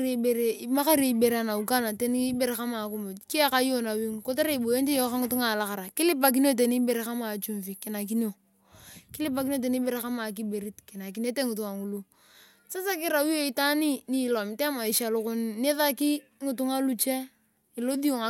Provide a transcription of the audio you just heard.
iyong ibere anawi kani tani ibere kama akimiy tani kiyaka nawi ngin kotere iboyenete yong kongitunga alakara kilipan iyong tani ibere kama nawi ngiri kotere iboyenete yong konitanga alakara kilipan iyong toni ibere kama achumvi kinakinio. Kilipakim iyong ibere kama akibirit kinakinete ngitunga ngulu sasa kirau iyong itaan nilomit emaisha lokon nisaki ngitunga luche ilosi yonh